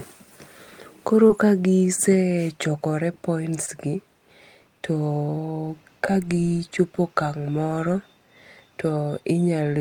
, koro ka gisechokore points gi to kagichopo okang' moro to inyalo